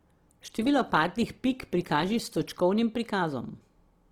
Število padlih pik prikaži s točkovnim prikazom.